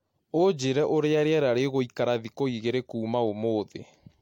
Unjĩreũrĩa rĩera rĩgũĩkara thĩkũĩgĩrĩ kũmaũmũthĩ